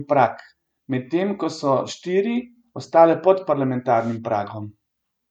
prag, medtem ko so štiri ostale pod parlamentarnim pragom.